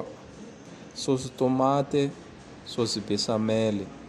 Sôsy Tômate, sôsy besamely.